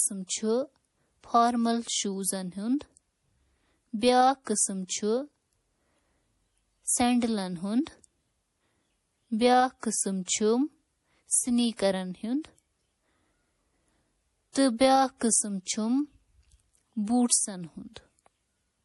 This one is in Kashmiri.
ایسپیڈریلس platform boots snow boot clog wages